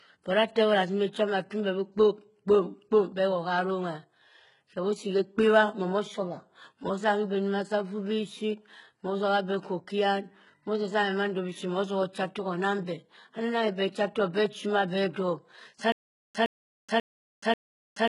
But ateworr ana zima echi atumibeh bii kpo, kpom, kpom beh hoba aronghae. Hewo osii khe ekpebha momo shobha mozang ibi nzoma sa avuu bishit. Mozoha beh akhok khiyan. Mozizanghi mando biship mozoha ochatok onang beh. Aninanghi beh ochatak beh chi maa beh dob. Saana